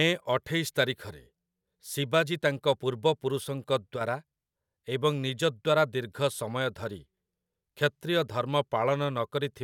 ଅଠେଇଶ ତାରିଖରେ, ଶିବାଜୀ ତାଙ୍କ ପୂର୍ବପୁରୁଷଙ୍କ ଦ୍ୱାରା ଏବଂ ନିଜ ଦ୍ୱାରା ଦୀର୍ଘ ସମୟ ଧରି କ୍ଷତ୍ରିୟ ଧର୍ମ ପାଳନ ନକରିଥିବାରୁ